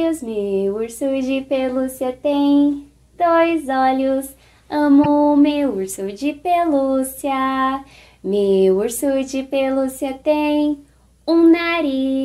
Meu urso de pelúcia tem dois olhos. Amo meu urso de pelúcia. Meu urso de pelúcia tem um nariz,